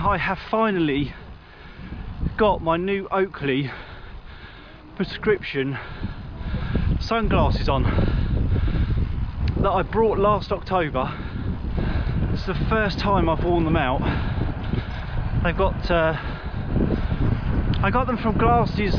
have finally got my new Oakley prescription sunglasses on that I brought last October. It's the first time I've worn them out. They've got, uh, I got them from glasses.co.uk.